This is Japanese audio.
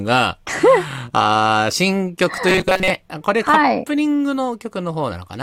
んが、あ新曲というかね、これカップリングの曲の方なのかな、